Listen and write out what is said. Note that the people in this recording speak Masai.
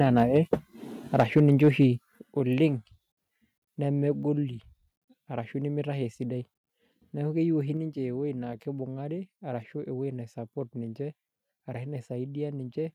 naanare ashu ninche oshi oleng nemegoli arashu nemitashe esidai. Neeku keyeu oshi ninche ewuei naa kibung'aari arashu ewuei nai support ninche arashu naisaidia ninche